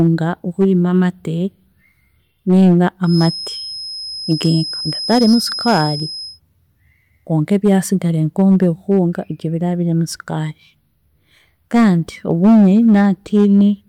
burimu amate ninga amate genka gatarimu sukaari konka ebyasigara; enkombe, obuhunga ebyo biraba birimu sukaari kandi obumwe nantiine